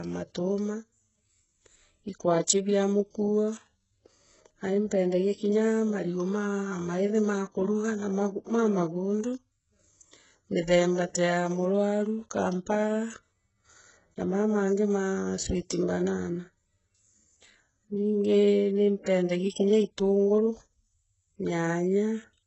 matuma, ikwachie bra mukuona impendagia kinya marigu jamaithi ja kuruga, na mamagundu, mithemba tee murwaru, kampala, na ma mangi ma sweet banana ningi ni mpendagia Kenya itunguru, nyanya